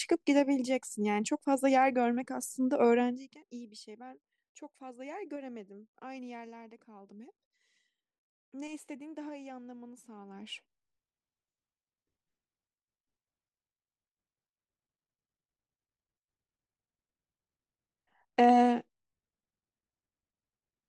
çıkıp gidebileceksin. Yani çok fazla yer görmek aslında öğrenciyken iyi bir şey. Ben çok fazla yer göremedim. Aynı yerlerde kaldım hep. Ne istediğini daha iyi anlamanı sağlar. E,